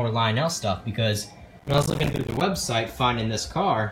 Lionel stuff because when I was looking through their website, finding this car,